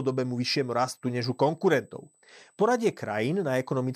dlhodobému vyššiemu rastu než u konkurentov. Poradie krajín na ekonomickom